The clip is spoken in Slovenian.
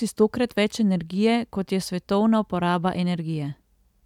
stokrat več energije, kot je svetovna poraba energije.